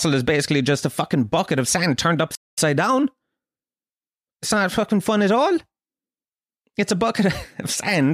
is basically just a fucking bucket of sand turned upside down. It's not fucking fun at all. It's a bucket of sand,